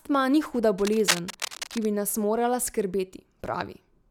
Astma ni huda bolezen, ki bi nas morala skrbeti, pravi.